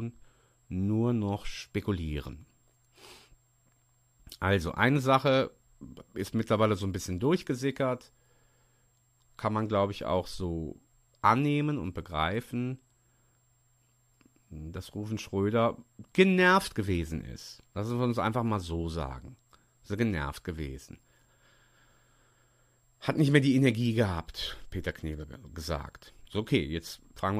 nur noch spekulieren. Also eine Sache ist mittlerweile so ein bisschen durchgesickert, kann man glaube ich auch so annehmen und begreifen, dass Rufen Schröder genervt gewesen ist. Lassen wir uns einfach mal so sagen. So genervt gewesen. Hat nicht mehr die Energie gehabt, Peter Knebel gesagt. So, okay, jetzt fragen wir